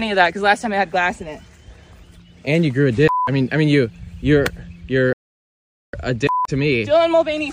any of that because last time I had glass in it. And you grew a dick. I mean, I mean, you, you're, you're a dick to me. Dylan Mulvaney,